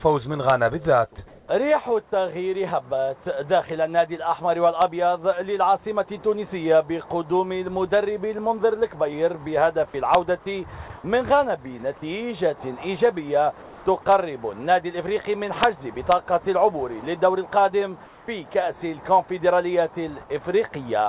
الفوز من غانا بالذات ريح التغيير هبت داخل النادي الأحمر والأبيض للعاصمة التونسية بقدوم المدرب المنذر الكبير بهدف العودة من غانا بنتيجة إيجابية تقرب النادي الإفريقي من حجز بطاقة العبور للدور القادم في كأس الكونفدرالية الإفريقية